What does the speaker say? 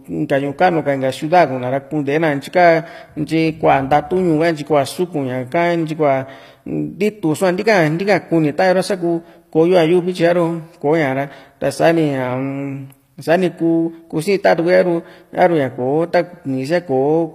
inka ñuu kanu ka inka ciuda ku´na kunte na ntyi ká ntyi kuá ntatu ñuu ka ntyi kuá suku´ñaka ntyi kuá ntituso´a ntika ntika kuni ta´an yo ra saku kò´o yo ña yuvi tyi a´ru koña ra ta´sa ni ñá u-m sa´ni ku kuu´sii ta´an tukue a´ru a´ru ña kò´o ya nikisia kò´o